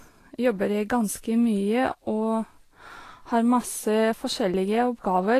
Jobber jeg ganske mye og har masse forskjellige oppgaver.